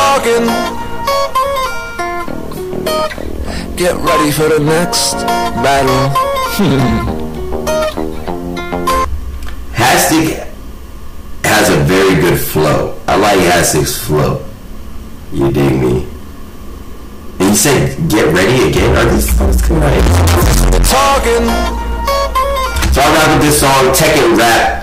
talking. Get ready for the next battle. HazTik has a very good flow. I like HazTik's flow. You dig me? And you said get ready again? Are these songs coming out? So I rap with this song, Tekken Rap.